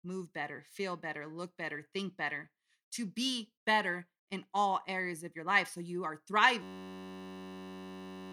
move better, feel better, look better, think better, to be better in all areas of your life. So you are thriving